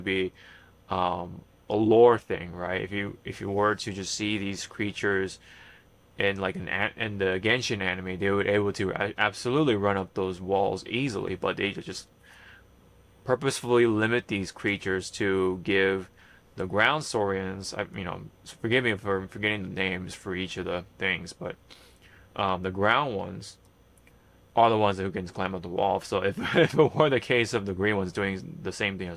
be um, a lore thing, right? If you if you were to just see these creatures in like an in the Genshin anime, they would able to absolutely run up those walls easily, but they just purposefully limit these creatures to give the ground saurians I, you know forgive me for forgetting the names for each of the things but um, the ground ones are the ones who can climb up the wall so if, if it were the case of the green ones doing the same thing as